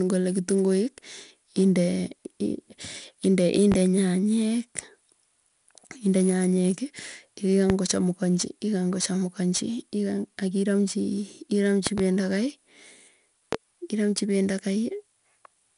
kole kitunguik. inde nyanyaek. Ikany kochemukanchi, akiranychi pendo kae. iranychi pendo kae